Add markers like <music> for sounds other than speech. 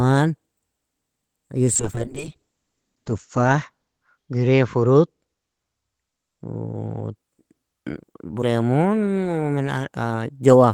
yusufafndi, tuffah, grae frut, <hesitation> lemon, <hesitation> Jawafa.